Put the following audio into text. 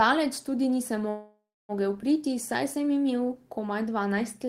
daleč tudi nisem mogel priti, saj sem imel komaj dvanajst